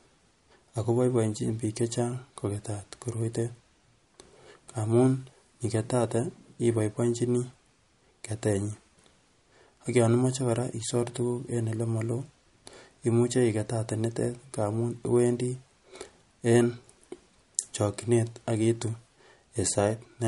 ago boiboenjin biik che chang kogetat koroitet amun nigetate iboiboinjini ketenyin ak yon imoche isor tuguk en olemalo, imuche igetate nitet ngat iwendi en chokchinet ak iitu en sait ne